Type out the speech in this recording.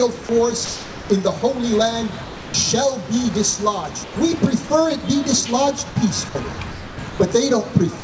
force in the Holy Land shall be dislodged. We prefer it be dislodged peacefully, but they don't prefer